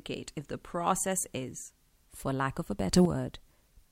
if the process is, for lack of a better word,